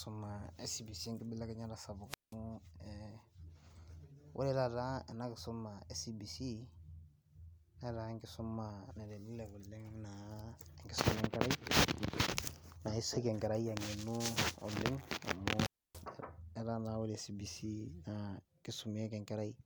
enkisuma CBC enkibelekenyata sapuk amu ore taata enakisuma e cbc netaa enkisuma enkerai naa kesioki enkerai ang'enu oleng', amu etaa naa ore